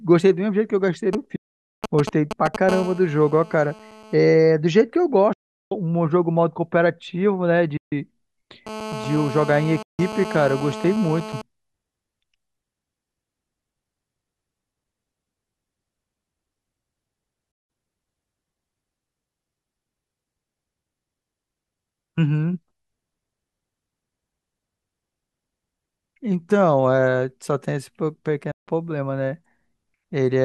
Gostei do mesmo jeito que eu gostei do filme. Gostei pra caramba do jogo, ó, cara. É, do jeito que eu gosto, co- um jogo modo cooperativo, né? De, de eu jogar em equipe, cara. Eu gostei muito. Uhum. Então, é, só tem esse pe- pequeno problema, né? Ele